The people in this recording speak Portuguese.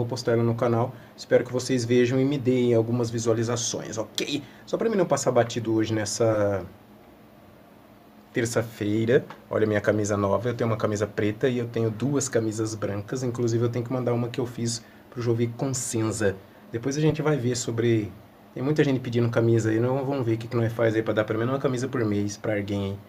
vou postar ela no canal. Espero que vocês vejam e me deem algumas visualizações, ok? Só para mim não passar batido hoje nessa terça-feira. Olha minha camisa nova, eu tenho uma camisa preta e eu tenho duas camisas brancas. Inclusive, eu tenho que mandar uma que eu fiz pro Jovi com cinza. Depois a gente vai ver sobre... Tem muita gente pedindo camisa aí, não vamos ver o que, que nós faz aí pra dar pelo menos uma camisa por mês pra alguém aí